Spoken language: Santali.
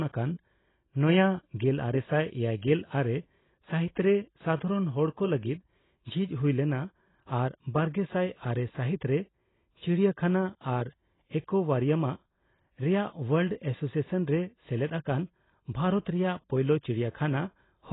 ᱛᱷᱟᱯᱚᱱᱟᱠᱟᱱ, ᱱᱚᱭᱟᱹ ᱜᱮᱞᱟᱨᱮᱥᱟᱭ ᱮᱭᱟᱭᱜᱮᱞ ᱟᱨᱮ ᱥᱟᱹᱦᱤᱛ ᱨᱮ ᱥᱟᱫᱷᱟᱨᱚᱱ ᱦᱚᱲᱠᱚ ᱞᱟᱹᱜᱤᱫ ᱡᱷᱤᱪ ᱦᱩᱭ ᱞᱮᱱᱟ ᱟᱨ ᱵᱟᱨᱜᱮᱥᱟᱭ ᱟᱨᱮ ᱥᱟᱹᱦᱤᱛ ᱨᱮ ᱪᱤᱲᱤᱭᱟᱹᱠᱷᱟᱱᱟ ᱟᱨ ᱮᱠᱳᱣᱟᱨᱤᱭᱟᱢᱟᱜ ᱨᱮᱭᱟᱜ ᱳᱣᱟᱨᱞᱰ ᱮᱥᱳᱥᱤᱭᱮᱥᱚᱱ ᱨᱮ ᱥᱮᱞᱮᱫ ᱟᱠᱟᱱ ᱵᱷᱟᱨᱚᱛ ᱨᱮᱭᱟᱜ ᱯᱳᱭᱞᱳ ᱪᱤᱲᱤᱭᱟᱹᱠᱷᱟᱱᱟ